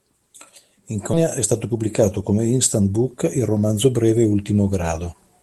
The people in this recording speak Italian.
In contemporanea è stato pubblicato come "instant book" il romanzo breve "Ultimo grado".